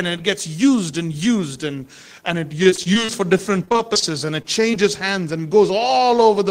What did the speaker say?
and it gets used and used and, and it gets used for different purposes and it changes hands and goes all over the